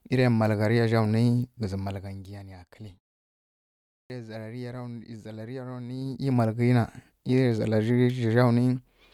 iriya malghariya zha wni ghizi malgha ngiya niya kǝli iri zala riya ra wnu na i malghǝ yi irin zalarya ra wni